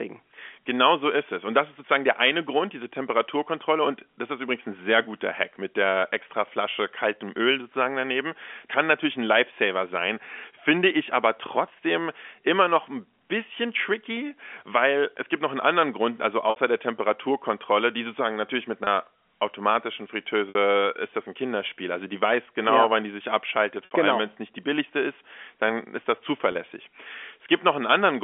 Genau so ist es. Und das ist sozusagen der eine Grund, diese Temperaturkontrolle. Und das ist übrigens ein sehr guter Hack mit der extra Flasche kaltem Öl sozusagen daneben. Kann natürlich ein Lifesaver sein. Finde ich aber trotzdem immer noch ein bisschen tricky, weil es gibt noch einen anderen Grund, also außer der Temperaturkontrolle, die sozusagen natürlich mit einer automatischen Fritteuse ist das ein Kinderspiel. Also die weiß genau, ja. wann die sich abschaltet, vor genau. allem wenn es nicht die billigste ist, dann ist das zuverlässig. Es gibt noch einen anderen